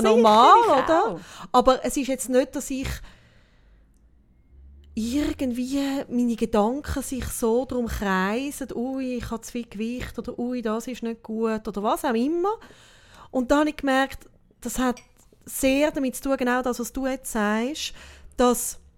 ja normal, oder? Aber es ist jetzt nicht, dass ich irgendwie meine Gedanken sich so darum kreisen, ui, ich habe zu viel Gewicht oder ui, das ist nicht gut oder was auch immer. Und dann habe ich gemerkt, das hat sehr damit zu tun, genau das, was du jetzt sagst, dass